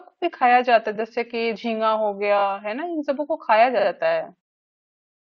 को भी खाया जाता है जैसे कि झींगा हो गया है ना इन सबों को खाया जाता है